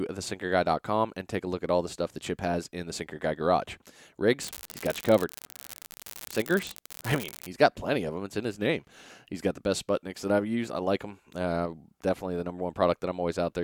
thesinkerguy.com and take a look at all the stuff that Chip has in the Sinker Guy garage. Rigs, he's got you covered. Sinkers? I mean, he's got plenty of them. It's in his name. He's got the best Sputniks that I've used. I like them. Uh, definitely the number one product that I'm always out there